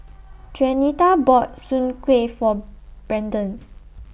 Juanita bought Soon Kway For Branden